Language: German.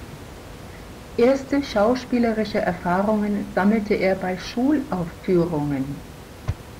Erste schauspielerische Erfahrungen sammelte er bei Schulaufführungen.